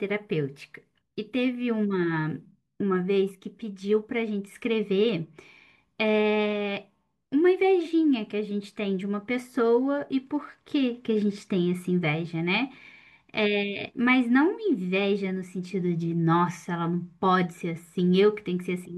terapêutica. E teve uma, uma vez que pediu pra gente escrever é, uma invejinha que a gente tem de uma pessoa e por que que a gente tem essa inveja, né? É, mas não uma inveja no sentido de, nossa, ela não pode ser assim, eu que tenho que ser assim,